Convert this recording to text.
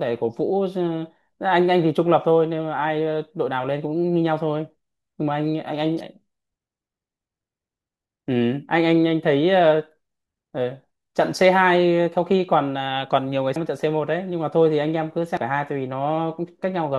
để cổ vũ ờ, anh anh thì trung lập thôi nên mà ai ờ, đội nào lên cũng như nhau thôi nhưng mà anh anh anh Ừ, anh anh anh thấy ờ, ờ, trận c hai sau khi còn à, còn nhiều người hơn trận c một đấy nhưng mà thôi thì anh em cứ xem cả hai tại vì nó cũng cách nhau gần